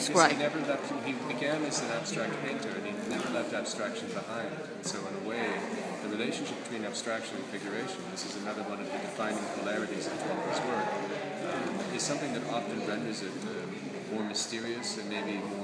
describe. He never left. He began as an abstract painter, and he never left abstraction behind. And so, in a way, the relationship between abstraction and figuration, this is another one of the defining polarities of his work, um, is something that often renders it um, more mysterious and maybe more